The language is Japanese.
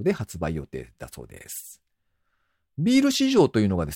で発売予定だそうです。ビール市場というのがです